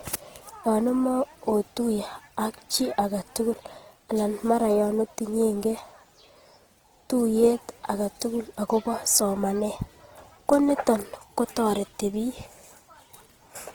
yon omoche otuye am chii agetutuk mara yon Otinyengee tuyet agetutuk akobo somanet ko niton kotoreti bik.